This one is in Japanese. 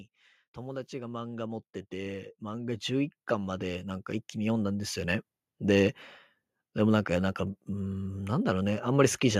友達が漫画持ってて、漫画11巻までなんか一気に読んだんですよね。で、でもなんか、なんか、うん、なんだろうね。あんまり好きじゃ